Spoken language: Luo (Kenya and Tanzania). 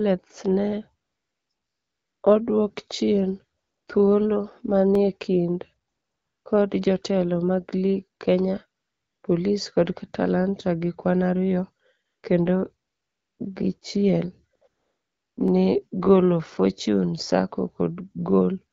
bullets ne odwo chien thuolo manie kind kod jotelo mag lig Kenya Police kod Talanta gi kwan ariyo kendo gichiel ni golo Fortune sacco kod gol